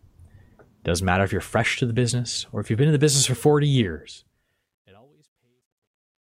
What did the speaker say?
It doesn't matter if you're fresh to the business or if you've been in the business for 40 years, it always pays to take an